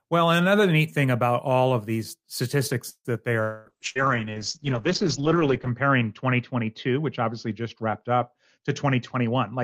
Well, another neat thing about all of these statistics that they sharing is, you know, this is literally comparing 2022, which obviously just wrapped up, to 2021, like